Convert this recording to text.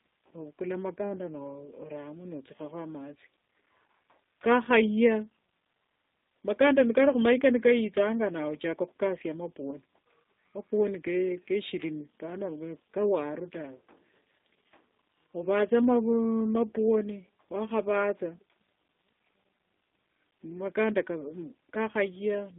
ovukula makanda norakho nothukhakho amathi. Kakhaya, makanda nikali khumaika nikayithanga nawe, wosia mapwoni. Mapwoni keshilimi, apana kawaru tawe. Ovathe ma mapwoni, wakhavatha wakhavatha, makanda nikakhaya,